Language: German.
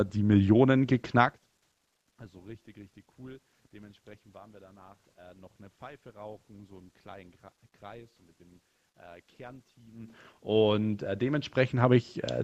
die Millionen geknackt. Also richtig, richtig cool. Dementsprechend waren wir danach äh, noch eine Pfeife rauchen, so im kleinen Kreis und mit dem äh, Kernteam. Und äh, dementsprechend habe ich äh,